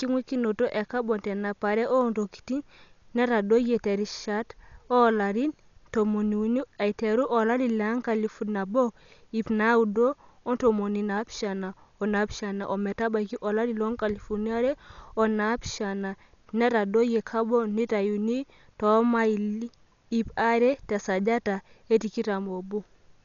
enkingweikinoto e kabon tenapare oontokitin netadoyie terishat oolarin tomoniuni aiteru olari lenkalifu nabo iip naaudo ontomoni naaapishana onaapishana ometabaiki olari loonkalifuni are onaapishan netadoyie kabon naitayuni toomaili iip are tesajata e tikitam oobo.